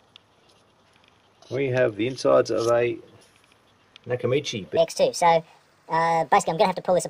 We have the insides of a Nakamichi BX2. So uh, basically, I'm going to have to pull this